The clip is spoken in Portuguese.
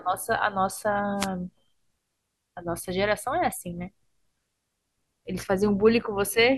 nossa, a nossa, a nossa geração é assim, né? Eles faziam bullying com você,